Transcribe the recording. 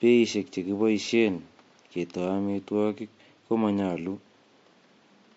Beishek chekiboishen keto amitwogik komonyolu